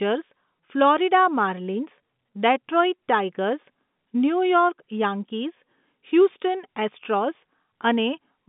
Florida Marlins, Detroit Tigers, New York Yankees, Houston Astros અને